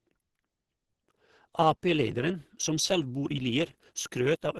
Ap-lederen, som selv bor i Lier, skrøt av